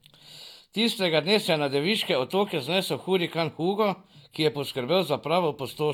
Tistega dne se je na Deviške otoke znesel hurikan Hugo, ki je poskrbel za pravo opustošenje.